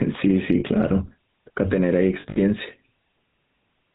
Sí, sí, claro. Toca tener ahí experiencia.